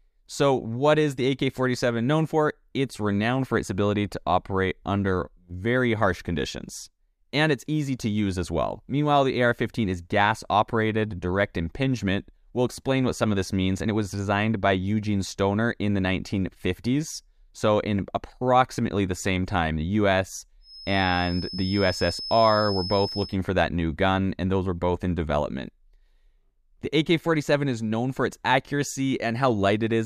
So, what is the AK 47 known for? It's renowned for its ability to operate under very harsh conditions, and it's easy to use as well. Meanwhile, the AR 15 is gas operated direct impingement. We'll explain what some of this means, and it was designed by Eugene Stoner in the 1950s. So, in approximately the same time, the US and the USSR were both looking for that new gun, and those were both in development. The AK 47 is known for its accuracy and how light it is,